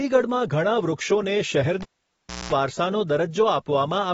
ચંદીગઢમાં ઘણા વૃક્ષોને શહેરના વારસાનો દરજ્જો આપવામાં